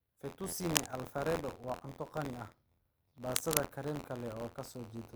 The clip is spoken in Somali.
Fettuccine Alfredo waa cunto qani ah, baastada kareemka leh oo ka soo jeeda